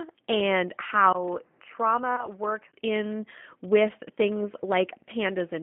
and how trauma works in with things like pandas and